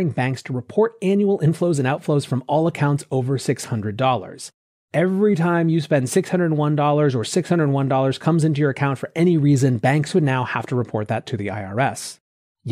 banks to report annual inflows and outflows from all accounts over $600. Every time you spend $601 or $601 comes into your account for any reason, banks would now have to report that to the IRS.